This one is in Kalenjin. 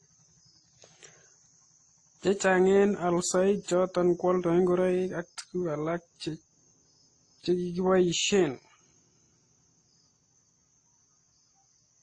Chechang eng alsoik chotok kwoldoi ngoroik ak tukuk alak chekikoboishe.